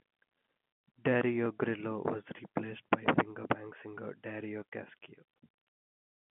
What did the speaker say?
Dario Grillo was replaced by Fingerbang singer Dario Cascio.